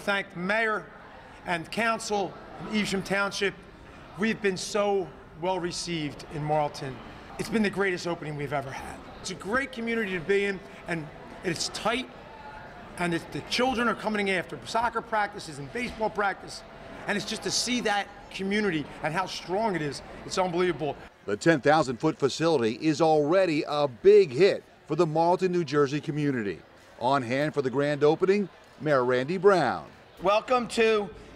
thank the mayor and council in Evesham Township. We've been so well received in Marlton. It's been the greatest opening we've ever had. It's a great community to be in, and it's tight, and it's, the children are coming after soccer practices and baseball practice. And it's just to see that community and how strong it is, it's unbelievable. The 10,000 foot facility is already a big hit for the Marlton, New Jersey community. On hand for the grand opening, Mayor Randy Brown. Welcome to